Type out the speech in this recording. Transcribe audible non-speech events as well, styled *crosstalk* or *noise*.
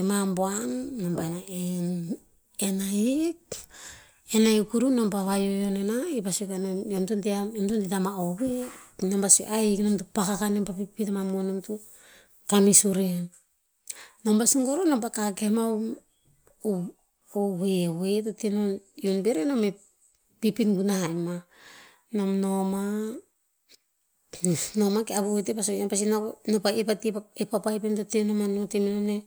mah buan, nom paena en. En ahik- en ahik kuruh nom pa vahihio nenah, i pah sue nom, "eom to de eom to de tama o voe?" Nom pah sue, "ahik nom to pak akah pah pipit ma moh nom to kamis uren." Nom pah sun kuruh nom pah kakeh mah *hesitation* o hoe, hoe to te non iun pir e nom e pipit gunah ha em mah. Nom noma, *noise* noma ke avu oete pah sue, "eom pasi no- no pah ep ati pah, e papai peom to te non manuh te me non e